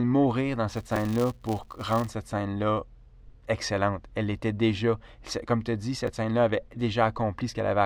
de mourir dans cette scène-là pour rendre cette scène-là excellente. Elle était déjà, comme tu as dit, cette scène-là avait déjà accompli ce qu'elle avait